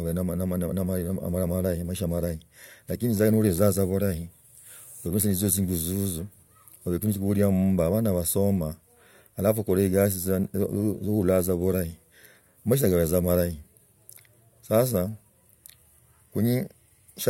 na amisha amalahi lakina za nolitza za bislahi obikho ni shughuli ya mumba abana basoma halafu okola egasi yo ohala tsa bislahi amaisha gabetsa amalahi sasa sa